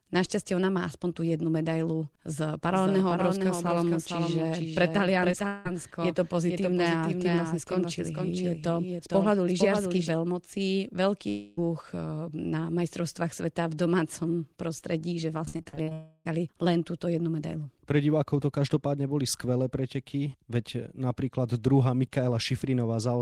Našťastie ona má aspoň tú jednu medailu z paralelného obrovského slalomu, čiže pre Taliansko je to pozitívne a tým vlastne skončili. Hej. Je to z pohľadu lyžiarských veľmocí veľký výbuch eh, na majstrovstvách sveta v domácom prostredí, že vlastne tá Taliani získali len túto jednu medailu. Pre divákov to každopádne boli skvelé preteky, veď napríklad druhá Mikaela Šifrinová